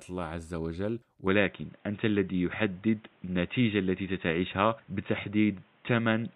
الله عز وجل ولكن أنت الذي يحدد النتيجة التي تتعيشها بتحديد الثمن